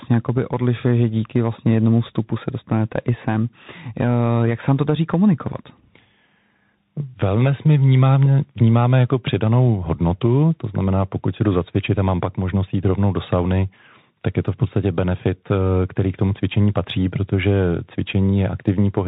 jakoby odlišuje, že díky vlastně jednomu vstupu se dostanete i sem. Eh, jak se vám to daří komunikovat? Wellness my vnímáme, vnímáme jako přidanou hodnotu, to znamená, pokud se jdu zacvičit a mám pak možnost jít rovnou do sauny, tak je to v podstatě benefit, eh, který k tomu cvičení patří, protože cvičení je aktivní